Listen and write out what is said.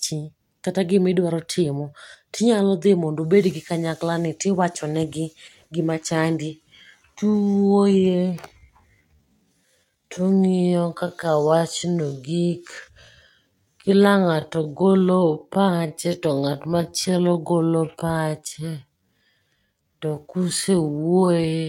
,kata gimi dwaro timo, ti nyalo dhi mondu bed gi kanyakla ni tiwacho ne gi gima chandi ,tuwuoye tung'iyo kaka wachno gik ,kila ng'ato golo pacho to ng'at machielo golo pache, to kusewuoye